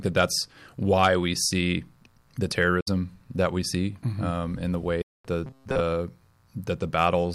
that that's why we see the terrorism that we see, mm-hmm. um, and the way the the that the battles